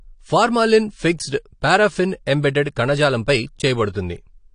Formalin fixed, paraffin embedded కణజాలంపై చేయబడుతుంది.